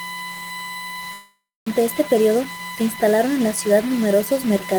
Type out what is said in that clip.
Durante este periodo se instalaron en la ciudad numerosos